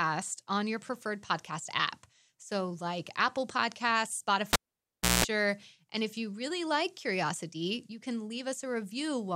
on your preferred podcast app. So, like Apple Podcasts, Spotify, Stitcher. And if you really like Curiosity, you can leave us a review while